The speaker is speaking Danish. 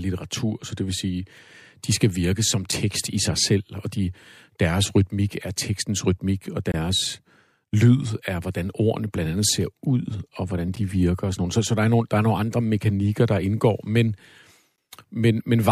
litteratur, så det vil sige, de skal virke som tekst i sig selv, og de, deres rytmik er tekstens rytmik, og deres lyd er, hvordan ordene blandt andet ser ud, og hvordan de virker og sådan noget. Så, så der, er nogle, der er nogle andre mekanikker, der indgår, men men, men